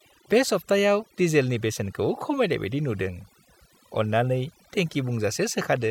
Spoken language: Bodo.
बे सब्थायाव डिजेलनि बेसेनखौ खमायनाय बायदि नुदों। अन्नानै टेंकि बुंजासे सोखादो।